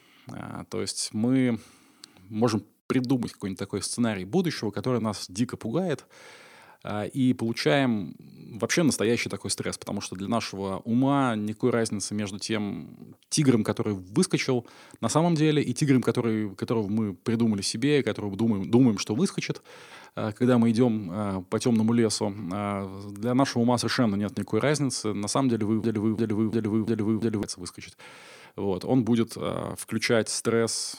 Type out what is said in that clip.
А, то есть мы можем придумать какой-нибудь такой сценарий будущего, который нас дико пугает, а, и получаем вообще настоящий такой стресс, потому что для нашего ума никакой разницы между тем тигром, который выскочил на самом деле, и тигром, который, которого мы придумали себе, и которого думаем, думаем, что выскочит, а, когда мы идем а, по темному лесу. Для нашего ума совершенно нет никакой разницы. На самом деле вы собирается выскочить. Вот. Он будет э, включать стресс